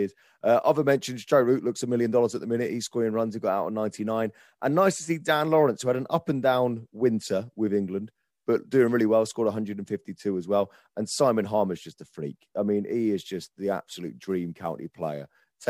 years. Uh, other mentions Joe Root looks a million dollars at the minute. He's scoring runs. He got out on 99. And nice to see Dan Lawrence, who had an up and down winter with England, but doing really well, scored 152 as well. And Simon Harmer's just a freak. I mean, he is just the absolute dream county player.